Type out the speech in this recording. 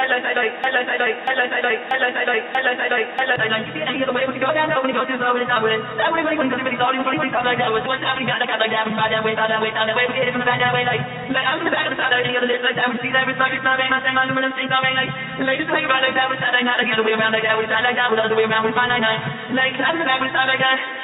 it's like, like, you see it, I hear the way, but you go down, no, when it goes too slow, when it's not winning, step when it, when it, when it goes, when it's all, when it's when it's like that, when it's one step, when you got like, tap like that, when you ride that way, stop that way, stop that way, but you hit it from the back, that way, like, like, I'm from the back of the like the other list like that. We see that it's like it's not my same aluminum things are like ladies play right like that. We start like not like the other way like that. We start like that. We the way around. We start like nine. Like I'm the We start like that.